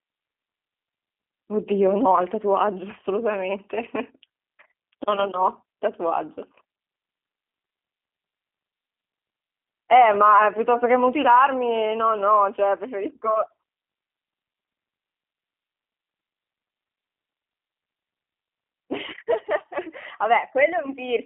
Oddio, no, al tatuaggio, assolutamente. No, no, no, tatuaggio. Eh, ma piuttosto che mutilarmi, no, no, cioè preferisco... Vabbè, quello è un piercing